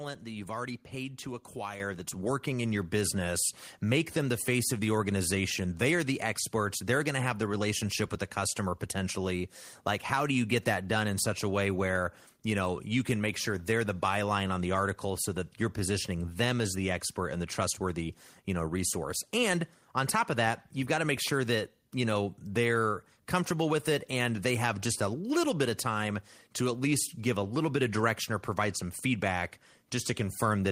that you've already paid to acquire that's working in your business, make them the face of the organization. They are the experts. They're going to have the relationship with the customer customer potentially like how do you get that done in such a way where you know you can make sure they're the byline on the article so that you're positioning them as the expert and the trustworthy you know resource and on top of that you've got to make sure that you know they're comfortable with it and they have just a little bit of time to at least give a little bit of direction or provide some feedback just to confirm that